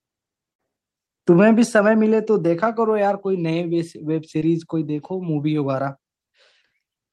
तुम्हें भी समय मिले तो देखा करो यार कोई नए वे- वेब सीरीज कोई देखो मूवी वगैरह